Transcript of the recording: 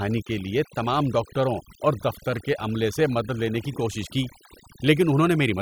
دہانی کے لیے تمام ڈاکٹروں اور دفتر کے عملے سے مدد لینے کی کوشش کی۔ لیکن انہوں نے میری